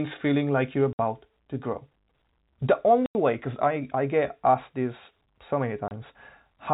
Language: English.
means feeling like you're about to grow. The only way, because I, I get asked this so many times,